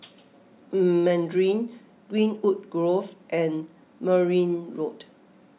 Mandarin Greenwood Grove and Merryn Road